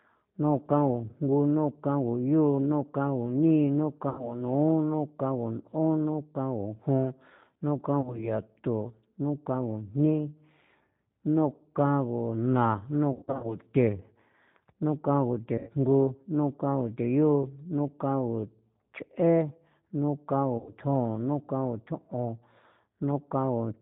Nukago jngu, nukago yu, nukago ni, nukago nu, nukago n'on, nukago jon, nukago yatu, nukago jni, nukago na, nukago the, nukago the jngu, nukago the yu, nukago ch'e, nukago tjon, nukago thon 'on, nukago